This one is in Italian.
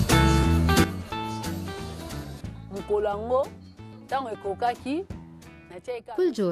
Quel